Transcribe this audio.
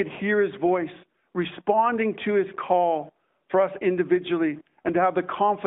hear His voice, responding to His call for us individually, and to have the confidence